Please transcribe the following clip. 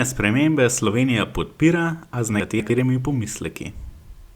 spremembe Slovenija podpira, a z nekaterimi pomisleki.